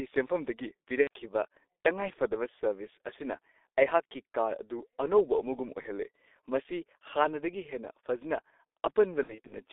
ꯁꯦꯝꯐꯝꯗꯒꯤ ꯄꯤꯔꯛꯈꯤꯕ ꯇꯪꯉꯥꯏꯐꯗꯕ ꯁꯔꯚꯤꯁ ꯑꯁꯤꯅ ꯑꯩꯍꯥꯛꯀꯤ ꯀꯥꯔ ꯑꯗꯨ ꯑꯅꯧꯕ ꯑꯃꯒꯨꯝ ꯑꯣꯏꯍꯜꯂꯦ; ꯃꯁꯤ ꯍꯥꯟꯅꯗꯒꯤ ꯍꯦꯟꯅ ꯐꯖꯅ ꯑꯄꯟꯕ ꯂꯩꯇꯅ